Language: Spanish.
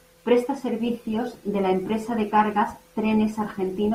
presta servicios de la empresa de cargas Trenes Argentinos